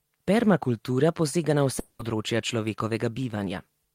Permakultura posega na vsa področja človekovega bivanja.